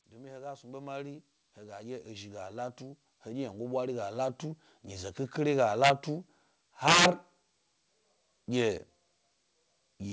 Dumi he ga snu ɓe mari, he gadye ezhi ga latu, heɗye ynango ɓwari ga latu, nyize khri khri ga la tu har g iyi